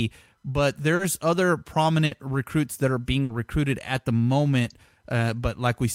But there's other prominent recruits that are being recruited at the moment. Uh, but like we